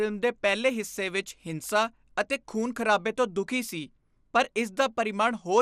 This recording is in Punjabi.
ਫ਼ਿਲਮ ਦੇ ਪਹਿਲੇ ਹਿੱਸੇ ਵਿੱਚ ਹਿੰਸਾ ਅਤੇ ਖ਼ੂਨ ਖ਼ਰਾਬੇ ਤੋਂ ਦੁਖੀ ਸੀ ਪਰ ਇਸ ਦਾ ਪਰਿਮਾਣ ਹੋਰ